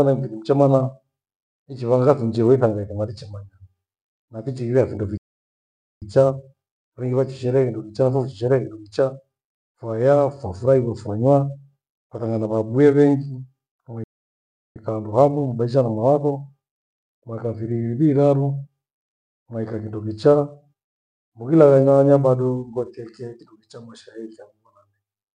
kua mcha mwana kichi vanga thunjewaithangani waricha manyi. Na ngaiiche vindo vichaa, vengi vakishrekea kindo kichaa, lushisheree kindo kichaa. Faya fofaigwo fanywa kakina thababu vievingi. Mwaikaa handu hamu mwaabadilishana mawatho mwaikaa mfiriri ivi iraru, mwaika kindo kichaa muila inghanya bado ngotete kikundi cha mweshaeshaekya.